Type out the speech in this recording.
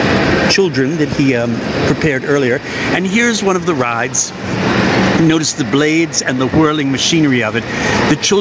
children that he um, prepared earlier. And here's one of the rides Notice the blades and the whirling machinery of it. The children